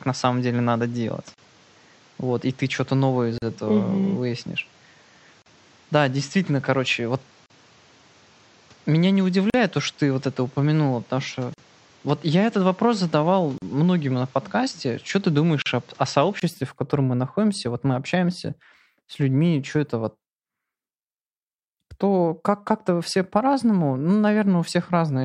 на самом деле надо делать. Вот, и ты что-то новое из этого mm-hmm. выяснишь. Да, действительно, короче, вот меня не удивляет то, что ты вот это упомянула, потому что вот я этот вопрос задавал многим на подкасте. Что ты думаешь об, о сообществе, в котором мы находимся? Вот мы общаемся с людьми, что это вот... Кто, как, как-то все по-разному. Ну, наверное, у всех разная